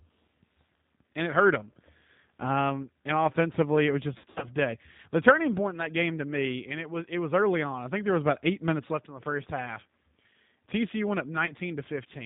and it hurt them. Um, and offensively, it was just a tough day. The turning point in that game to me, and it was it was early on. I think there was about eight minutes left in the first half. TCU went up 19 to 15,